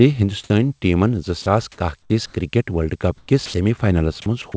ہندوستٲنۍ ٹیمن زٕ ساس کہہَ کس کرکٹ ورلڈ کپ کِس سیمی فاینلس منٛز